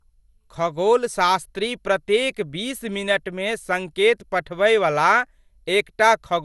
खगोलशास्त्री प्रत्येक बीस मिनटमे सङ्केत पठबयवला एकटा